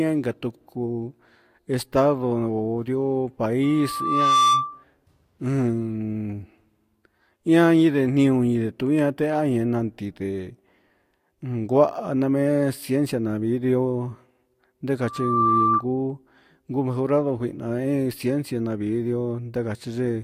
nda tucu estado o ndioo país ian ian ñe ndi guahan naa mee ciencia namee ndioo na chi guu gugurado huihna guee ciencia navii ndioo na gachi vee